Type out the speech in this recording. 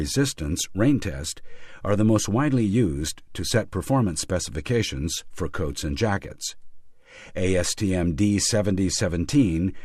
resistance rain test are the most widely used to set performance specifications for coats and jackets. ASTM D7017